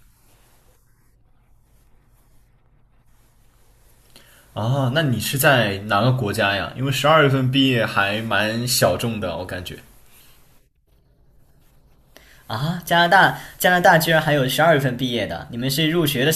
啊，那你是在哪个国家呀？因为十二月份毕业还蛮小众的，我感觉。啊，加拿大，加拿大居然还有十二月份毕业的，你们是入学的